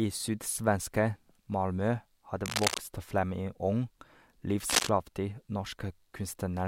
I sydsvenske Malmö har det vokst frem en ung, livskraftig norsk